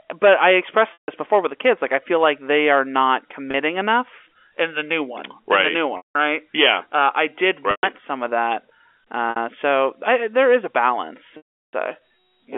I but I expressed this before with the kids like I feel like they are not committing enough in the new one. Right. the new one, right? Yeah. Uh, I did right. want some of that. Uh, so I, there is a balance, say.